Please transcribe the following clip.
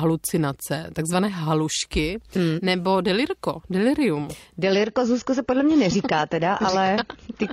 halucinace, takzvané halušky, hmm. nebo delirko, delirium. Delirko, Zuzko, se podle mě neříká teda, ale ty